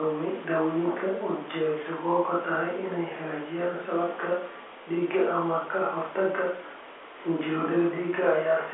Daawooyinka ujeeddadoodu tahay inay hagaajiyaan socodka dhiigga ama ka hortagga xinjirowga dhiigga ayaa